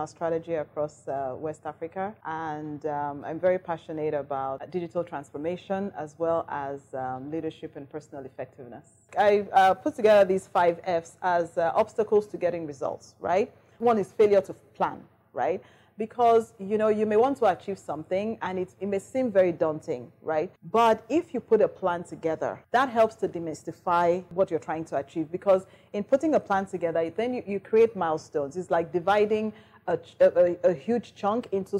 our strategy across uh, West Africa, and um, I'm very passionate about digital transformation as well as um, leadership and personal effectiveness. I uh, put together these five F's as uh, obstacles to getting results, right? One is failure to plan, right? because you know you may want to achieve something and it, it may seem very daunting right but if you put a plan together that helps to demystify what you're trying to achieve because in putting a plan together then you, you create milestones it's like dividing a, a, a, huge chunk into